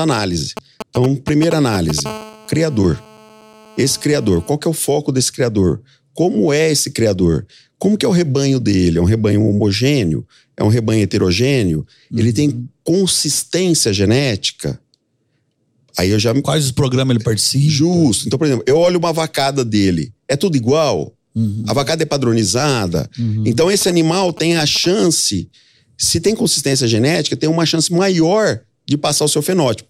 análises. Então, primeira análise, criador. Esse criador, qual que é o foco desse criador? Como é esse criador? Como que é o rebanho dele? É um rebanho homogêneo? É um rebanho heterogêneo? Uhum. Ele tem uhum. consistência genética? Aí eu já Quais os programas ele participa? Justo. Então, por exemplo, eu olho uma vacada dele. É tudo igual? Uhum. A vacada é padronizada. Uhum. Então, esse animal tem a chance, se tem consistência genética, tem uma chance maior de passar o seu fenótipo.